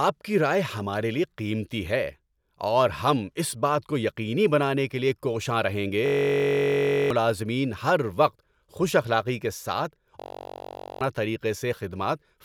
آپ کی رائے ہمارے لیے قیمتی ہے، اور ہم اس بات کو یقینی بنانے کے لیے کوشاں رہیں گے ملازمین ہر وقت خوش اخلاقی کے ساتھ طریقے سے خدمات